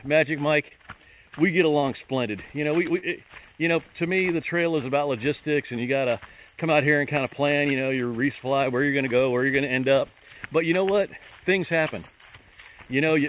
Magic Mike, we get along splendid. You know, we, we you know, to me, the trail is about logistics and you got to, come out here and kind of plan, you know, your resupply, where you're going to go, where you're going to end up. But you know what? Things happen. You know, you,